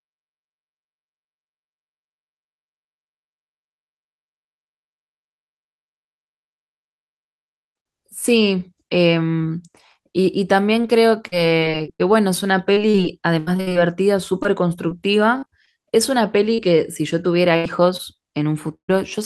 Sí, em, y, y también creo que, que, bueno, es una peli, además de divertida, súper constructiva. Es una peli que si yo tuviera hijos en un futuro, yo